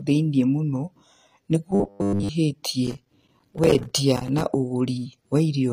thĩinĩ mũno, nĩguo ũnyihĩtie wendia, na ũgũri wa irio